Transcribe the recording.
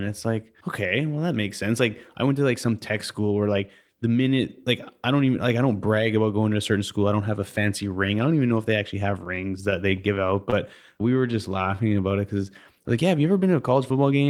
and it's like okay well that makes sense like I went to like some tech school where like the minute like I don't even like I don't brag about going to a certain school I don't have a fancy ring I don't even know if they actually have rings that they give out but we were just laughing about it because like yeah have you ever been to a college football game